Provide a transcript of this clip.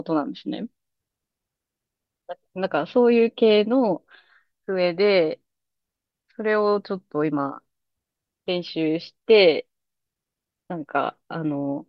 音なんですね。なんか、そういう系の笛で、それをちょっと今、練習して、なんか、あの、